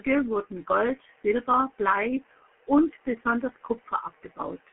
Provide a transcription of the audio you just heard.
wurden Gold, Silber, Blei und besonders Kupfer abgebaut.